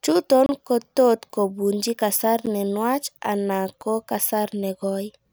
chuton ko tot kobunji kasar nenwach ana ko kasar negoii